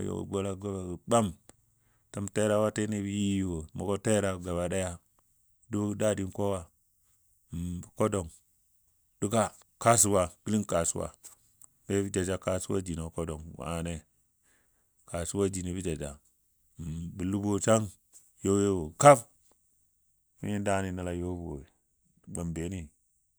yɔ bola bolai gwam təm terawatin bə yɨyɨ wo mʊgɔ tera gaba ɗaya duk bo dadin kowa n kodom duka kasuwa, gələng kasuwa be bə jaja kasuwa jino kodam wane kasuwa jino bə jaja. Bə lubo can bə yɔyɔi wo kab mi nən daani nəl yɔbɔ woi, gombe ni